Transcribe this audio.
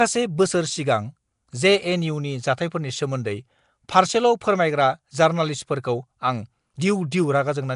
माखासे बोसोर सिगां जे.एन.इउ.नि जाथायफोरनि सोमोन्दै फारसेल' फोरमायग्रा जारनालिस्टफोरखौ आं दिउ-दिउ रागा जोंनानै